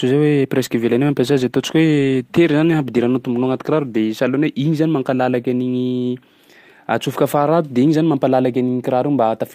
zao hoe presque ivelany any mampiasa azy, ataontsika hoe tery zany hampidiranao tombonao agnaty kiraro de sahalan'ny hoe igny zany mankalalaky an'igny, atsofoka afara ato de igny zany mampalalaky an'igny kiraro iny mba hahatafiditsy